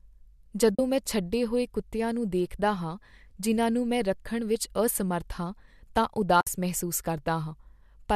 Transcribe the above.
ਜਦੋਂ ਮੈਂ ਛੱਡੇ ਹੋਏ ਕੁੱਤਿਆਂ ਨੂੰ ਦੇਖਦਾ ਹਾਂ ਜਿਨ੍ਹਾਂ ਨੂੰ ਮੈਂ ਰੱਖਣ ਵਿੱਚ ਅਸਮਰੱਥ ਹਾਂ ਤਾਂ ਉਦਾਸ ਮਹਿਸੂਸ ਕਰਦਾ ਹਾਂ